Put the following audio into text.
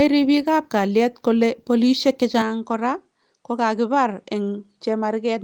ribiikab kalyet kole poliisyeek chechang koraa kokakibaar en chemarket